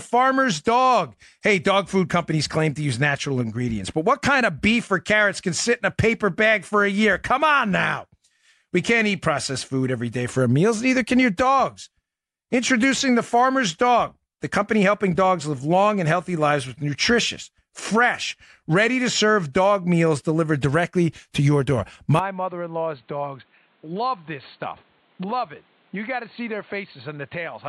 Farmer's Dog. Hey, dog food companies claim to use natural ingredients, but what kind of beef or carrots can sit in a paper bag for a year? Come on now. We can't eat processed food every day for our meals, neither can your dogs. Introducing the Farmer's Dog, the company helping dogs live long and healthy lives with nutritious, fresh, ready to serve dog meals delivered directly to your door. My mother in law's dogs love this stuff, love it. You got to see their faces and the tails. I